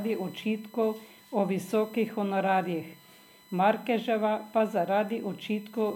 očitkov o visokih honorarjih, Markeževa pa zaradi očitkov